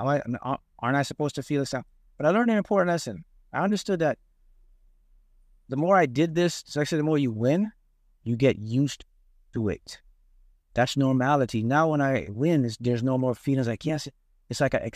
Am I, aren't I supposed to feel excited? But I learned an important lesson. I understood that the more I did this, actually the more you win, you get used to it. That's normality. Now when I win, there's no more feelings I can't. It's like I